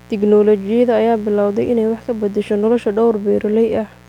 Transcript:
Tiknoolajiyada ayaa bilowday inay wax ka bedesho nolosha dhowr beeraley ah.